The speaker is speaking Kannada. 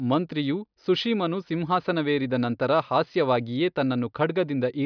ಮಂತ್ರಿಯು ಸುಶೀಮನು ಸಿಂಹಾಸನವೇರಿದ ನಂತರ ಹಾಸ್ಯವಾಗಿಯೇ ತನ್ನನ್ನು ಖಡ್ಗದಿಂದ